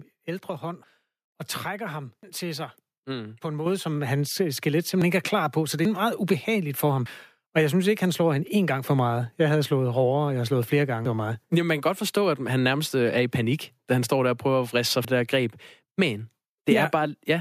ældre hånd og trækker ham hen til sig mm. på en måde, som hans øh, skelet simpelthen ikke er klar på. Så det sådan meget ubehageligt for ham. Og jeg synes ikke, han slår hende en gang for meget. Jeg havde slået hårdere, og jeg har slået flere gange, det var mig. Jamen, man kan godt forstå, at han nærmest øh, er i panik, da han står der og prøver at vriste sig af det der greb. Men det ja. er bare... Ja.